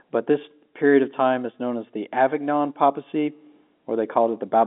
but this period of time is known as the Avignon papacy, or they called it the